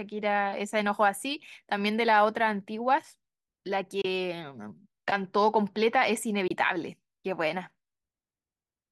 Shakira esa enojo así. También de las otras antiguas, la que mm, cantó completa es inevitable. Qué buena.